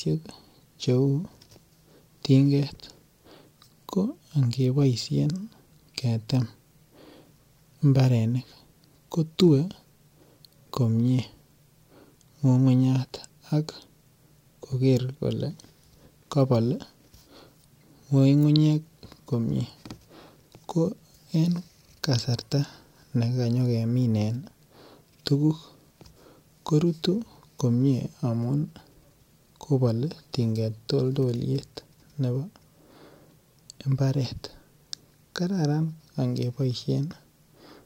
cheu tinget ko ngeboishe ketem mbarenik kotue komye ng'ung'unyat akoker kole kabol ng'ung'unyek komye ko en kasarta nekanyikemine tukuk korutu komye amun kobol tinget toltolyet nebo mbaret kararan angeboishen